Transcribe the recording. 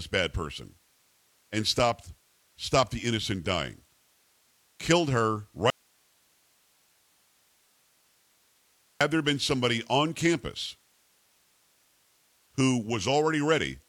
bad person, and stopped stopped the innocent dying. Killed her right had there been somebody on campus who was already ready